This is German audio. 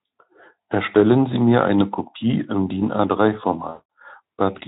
Erstellen Sie mir eine Kopie im DIN-A-drei Format, bat